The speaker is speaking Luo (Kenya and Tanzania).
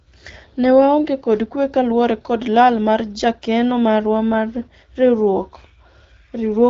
ne waonge kod kwe kaluwore kod lal mar jakeno marwa mar riwruog